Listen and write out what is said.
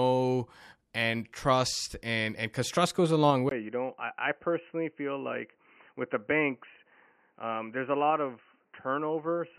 know and trust and and because trust goes a long way you don't I, I personally feel like with the banks um, there's a lot of turnover so